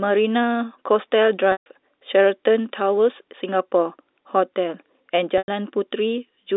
Marina Coastal Drive Sheraton Towers Singapore Hotel and Jalan Puteri